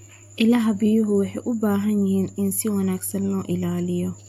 Ilaha biyuhu waxay u baahan yihiin in si wanaagsan loo ilaaliyo.